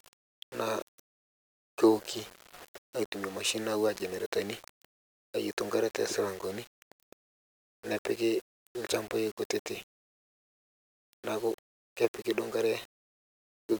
na keoki aitumia nona mashinini naji njeneretani ayietu enkarebtosilankeni nepiki lchambai kutitik neakukepika enkare